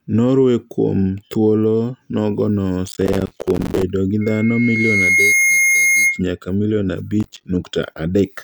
Norway kwuom thuolo nogono oseyaa kwuom bedo gi dhano milion adek nukta abich nyaka milion abich nukta adek.